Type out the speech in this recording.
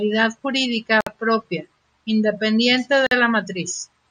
jurídica propia, independiente de la matriz.